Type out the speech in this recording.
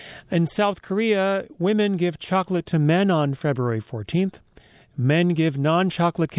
In South Korea, women give chocolate to men on February 14th. Men give non chocolate